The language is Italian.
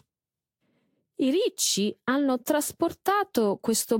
I ricci hanno trasportato questo